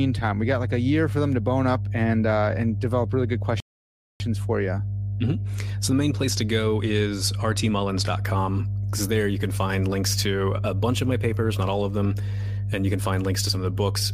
meantime? We got like a year for them to bone up and uh, and develop really good questions for you. Mm-hmm. So the main place to go is rtmullins.com because there you can find links to a bunch of my papers, not all of them, and you can find links to some of the books